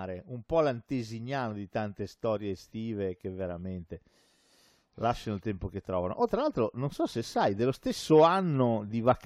mare, un po' l'antesignano di tante storie estive che veramente lasciano il tempo che trovano. O oh, tra l'altro, non so se sai, dello stesso anno di